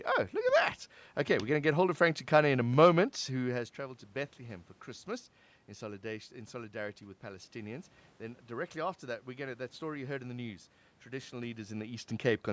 Oh, look at that. Okay, we're going to get hold of Frank Chikane in a moment, who has traveled to Bethlehem for Christmas in, in solidarity with Palestinians. Then, directly after that, we're going to that story you heard in the news. Traditional leaders in the Eastern Cape